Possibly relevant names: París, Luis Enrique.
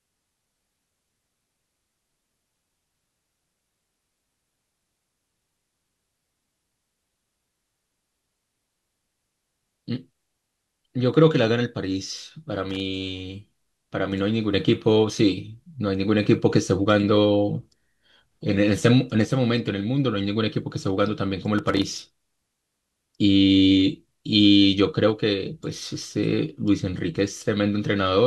Mm, Yo creo que la gana el París. Para mí, para mí no hay ningún equipo, sí, no hay ningún equipo que esté jugando en este, mo- en este momento en el mundo, no hay ningún equipo que esté jugando también como el París. Y, y yo creo que pues este Luis Enrique es tremendo entrenador